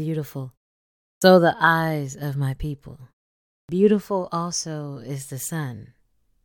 beautiful, so the eyes of my people. Beautiful also is the sun,